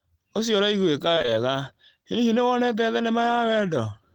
ũcio ũraiguĩka wega. Hihi nĩ wonete thenema ya wendo?